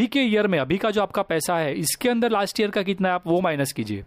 के ईयर में अभी का जो आपका पैसा है इसके अंदर लास्ट ईयर का कितना है आप वो माइनस कीजिए